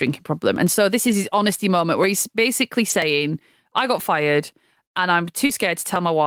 drinking problem, and so this is his honesty moment where he's basically saying, I got fired and I'm too scared to tell my wife.